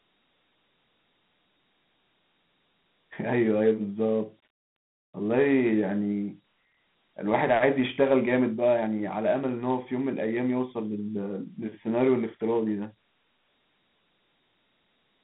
ايوه ايوه بالظبط والله يعني الواحد عايز يشتغل جامد بقى يعني على امل ان هو في يوم من الايام يوصل لل... للسيناريو الافتراضي ده